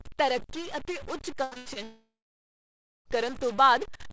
ਤਰੱਕੀ ਅਤੇ ਉੱਚ ਕਮਿਸ਼ਨ ਕਰਨ ਤੋਂ ਬਾਅਦ,